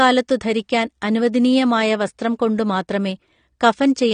ധരിക്കാൻ അനുവദനീയമായ വസ്ത്രം കൊണ്ടുമാത്രമേ കഫൻ